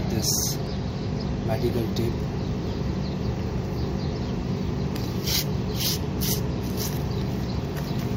this medical tape